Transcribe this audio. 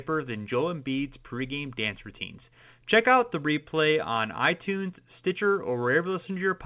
hipper than Joel Embiid's pregame dance routines. Check out the replay on iTunes, Stitcher, or wherever you listen to your